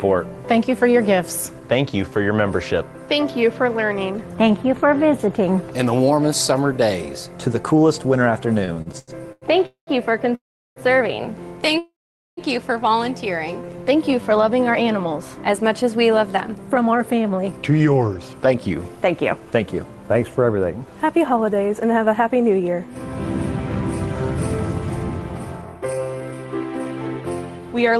support. Thank you for your gifts. Thank you for your membership. Thank you for learning. Thank you for visiting. In the warmest summer days to the coolest winter afternoons. Thank you for conserving. Thank you for volunteering. Thank you for loving our animals as much as we love them. From our family to yours. Thank you. Thank you. Thank you. Thanks for everything. Happy holidays and have a happy new year. We are